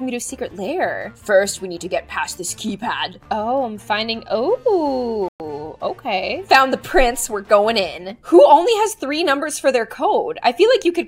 me to a secret lair. First, we need to get past this keypad. Oh, I'm finding. Oh, okay. Found the prince. We're going in. Who only has three numbers for their code? I feel like you could